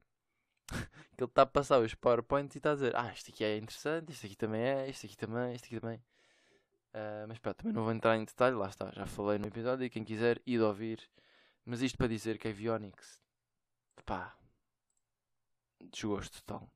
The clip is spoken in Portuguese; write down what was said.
que ele está a passar os PowerPoint e está a dizer: Ah, isto aqui é interessante, isto aqui também é, isto aqui também, isto aqui também. Uh, mas pá, também não vou entrar em detalhe, lá está, já falei no episódio. E quem quiser, ir ouvir. Mas isto para dizer que a Avionics, pá, desgosto total,